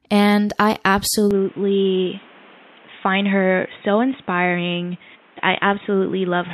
and I absolutely find her so inspiring. I absolutely love